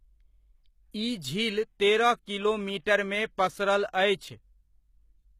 ई झील तेरह किलोमीटरमे पसरल अछि।